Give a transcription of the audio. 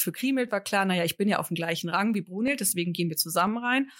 für Krimelt war klar, naja, ich bin ja auf dem gleichen Rang wie Brunhild, deswegen gehen wir zusammen rein.